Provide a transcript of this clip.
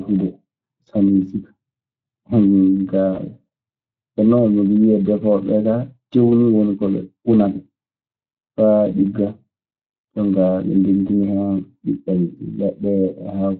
defude sannusi kaa. Minkaa kono non miɗe yiya deefooɓe ɓee kaa. Teew nii woni ko ɓe unata faa ɗigga, jonkaa ɓe ndendina hen ɓiɓɓe leɗɗe e